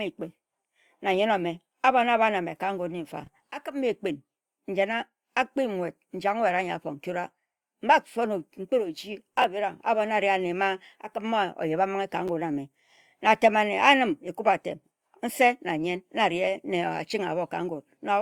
ekpin. A-bo na a-bie na me ka ngun akariem ekpin, a-kpi-em nwut njen-na n-jak nwut a-nyi a-fo. N-fon oji nkpet oji, a-birah. A-boh na ari anne-ma akaram oyebam-binghe ka ngun a-meh, na atem-anne a-yen-m, ekub-atem nse na nyen na ari anne m-ma aching anne ka ngun, na